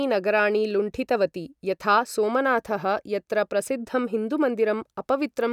नगराणि लुण्ठितवती यथा सोमनाथः, यत्र प्रसिद्धं हिन्दुमन्दिरं अपवित्रं